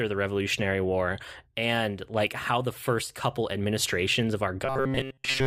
the Revolutionary War, and like how the first couple administrations of our government shook